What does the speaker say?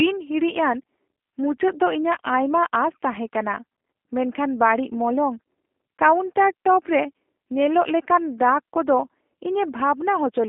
ᱵᱤᱱ ᱦᱤᱲᱤᱡᱼᱟᱱ ᱢᱩᱪᱟᱹᱫ ᱫᱚ ᱤᱧᱟᱹᱜ ᱟᱭᱢᱟ ᱟᱸᱥ ᱛᱟᱦᱮᱸ ᱠᱟᱱᱟ, ᱢᱮᱱᱠᱷᱟᱱ ᱵᱟᱹᱲᱤᱡ ᱢᱚᱞᱚᱝ , ᱠᱟᱣᱩᱱᱴᱟᱨᱴᱚᱯ ᱨᱮ ᱧᱮᱞᱚᱜ ᱞᱮᱠᱟᱱ ᱫᱟᱜ ᱠᱚᱫᱚ ᱤᱧᱮ ᱵᱷᱟᱵᱱᱟ ᱦᱚᱪᱚ